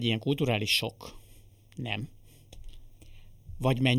ilyen kulturális sok. Nem. Vagy